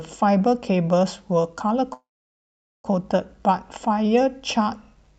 fibre cables were colour coded but the fire charred